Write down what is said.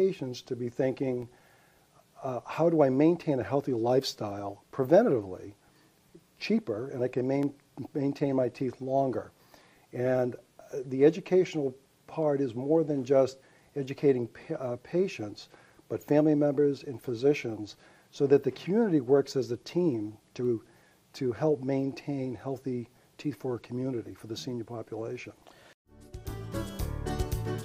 patients to be thinking uh, how do I maintain a healthy lifestyle preventatively, cheaper, and I can main, maintain my teeth longer. And uh, the educational part is more than just educating pa uh, patients, but family members and physicians, so that the community works as a team to to help maintain healthy teeth for a community for the senior population.